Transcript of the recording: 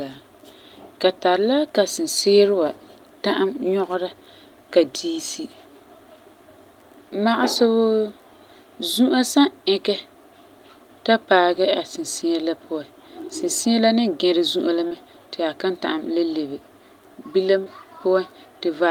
la, ka tari la ka sinsiirɔ ta'am nyɔgera ka diisi. Magesɛ wuu zu'a san ɛkɛ ta paagɛ a sinsiirɔ la puan, sinsiirɔ la ni gɛrɛ zu'a la mɛ ti a kan ta'am le yese. Bilam puan ti